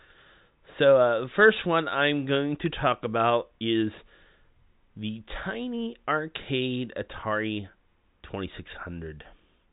So uh, the first one I'm going to talk about is the tiny arcade Atari 2600.